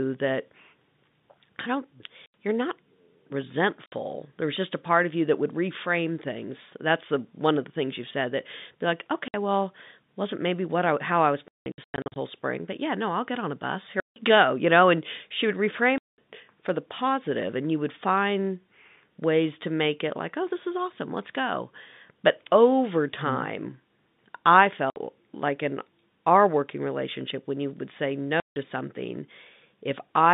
that I don't, you're not resentful. There was just a part of you that would reframe things. That's the one of the things you've said that be like, okay, well, wasn't maybe what I, how I was planning to spend the whole spring, but yeah, no, I'll get on a bus. Here go, you know. And she would reframe for the positive, and you would find ways to make it like, oh, this is awesome. Let's go. But over mm-hmm. time, I felt like an our working relationship when you would say no to something if I